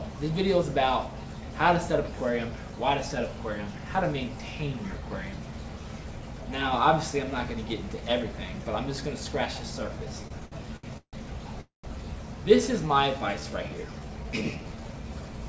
this video is about how to set up aquarium, why to set up aquarium, how to maintain your aquarium. Now, obviously I'm not gonna get into everything, but I'm just gonna scratch the surface. This is my advice right here.